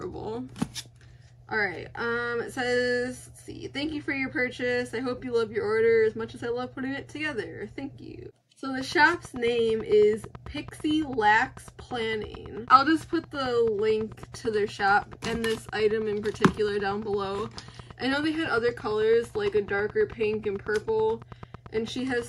adorable. All right, um, it says Thank you for your purchase. I hope you love your order as much as I love putting it together. Thank you. So the shop's name is Pixie Lax Planning. I'll just put the link to their shop and this item in particular down below. I know they had other colors like a darker pink and purple and she has